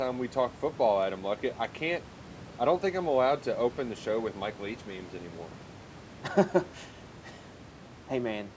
time we talked football, Adam Luckett. I can't, I don't think I'm allowed to open the show with Mike Leach memes anymore. hey, man.